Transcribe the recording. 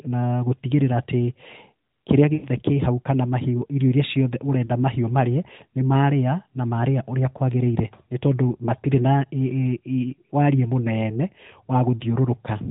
gũtigĩrĩra atĩ kĩrĩa gĩothe kĩ hau kana mahiũ irio irĩa ciothe ũrenda mahiũ marĩe nĩ marĩa na marĩa ũrĩa kwagĩrĩire nĩ tondũ matire na warĩĩ mũnene wa gũthiũrũrũka.